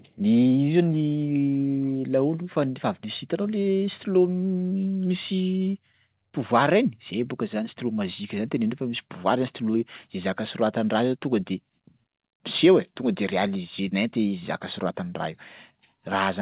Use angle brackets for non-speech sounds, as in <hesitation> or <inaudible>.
ny io zany <hesitation> laolo fan- fa avy nisy hitanao stylo <hesitation> misy pouvoir reny zay bôka zany stylo mazika zany tenenindreo fa misy pouvoir zany stylo io. Zay zaka soratan'ra io tonga de miseho e tonga de réalisé nenty zaka soratan'ra io. Raha zany